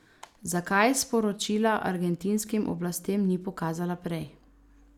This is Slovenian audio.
Zakaj sporočila argentinskim oblastem ni pokazala prej?